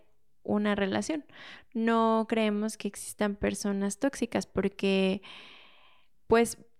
una relación. No creemos que existan personas tóxicas porque, pues,